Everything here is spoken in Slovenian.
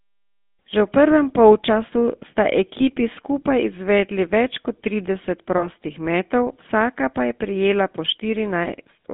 Že v prvem polčasu sta ekipi skupaj izvedli več kot trideset prostih metov, vsaka pa je prejela po štirinajst